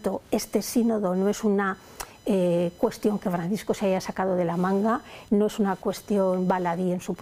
este sínodo no es una eh, cuestión que Francisco se haya sacado de la manga, no es una cuestión baladí en su